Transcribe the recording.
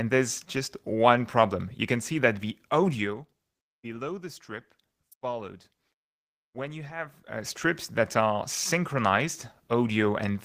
and there's just one problem. You can see that the audio below the strip followed. When you have uh, strips that are synchronized, audio and